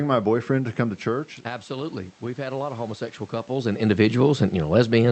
my boyfriend to come to church? Absolutely. We've had a lot of homosexual couples and individuals and you know lesbians,